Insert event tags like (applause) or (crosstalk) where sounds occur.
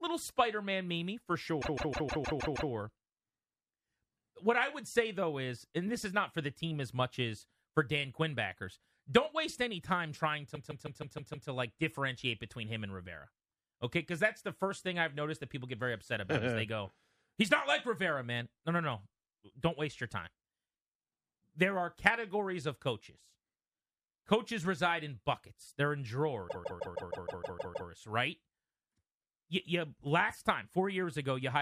Little Spider Man meme for sure. What I would say, though, is, and this is not for the team as much as for Dan Quinn backers. Don't waste any time trying to like differentiate between him and Rivera. Okay, because that's the first thing I've noticed that people get very upset about is they (laughs) go, he's not like Rivera, man. No, no, no. Don't waste your time. There are categories of coaches. Coaches reside in buckets. They're in drawers, right? You, you, last time four years ago you